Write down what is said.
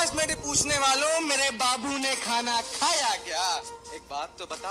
मेरे पूछने वालों मेरे बाबू ने खाना खाया क्या एक बात तो बताओ